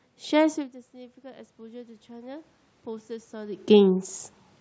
shares with the significant exposure to China posted solid gains